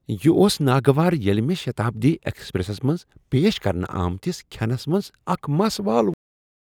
یہ اوس ناگوار ییٚلہ مےٚ شتابدی ایکسپریسس منٛز پیش کرنہٕ آمتس کھینس منٛز اکھ مس وال